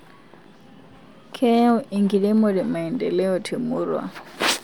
Keyau enkiremore maendeleo temurua